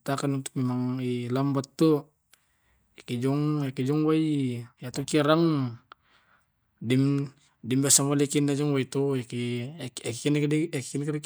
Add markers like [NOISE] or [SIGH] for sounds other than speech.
untuk memang e lambat toh, eki jong eki jong [HESITATION] wai. Iyatu kierang, deng biasa molekina jong wai tu, ekina deki [HESITATION] ekina deki